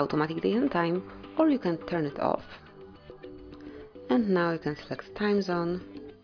automatic date and time or you can turn it off. And now you can select time zone.